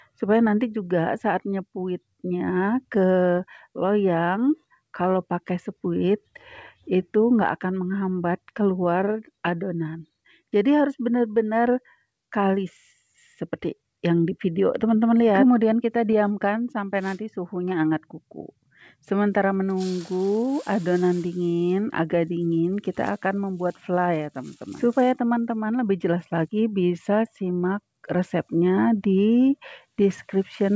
Supaya nanti juga saat nyepuitnya ke loyang, kalau pakai sepuit itu nggak akan menghambat keluar adonan. Jadi harus benar-benar kalis seperti yang di video teman-teman lihat. Kemudian kita diamkan sampai nanti suhunya hangat kuku. Sementara menunggu adonan dingin, agak dingin, kita akan membuat fly ya teman-teman. Supaya teman-teman lebih jelas lagi bisa simak resepnya di description